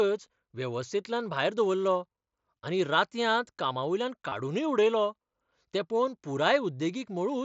कच वेवस्थेंतल्यान भायर दवल्लो आनी रातयांत कामावयल्यान काडूनय उडयलो तें पळोवन पुराय उद्देगीक मळूच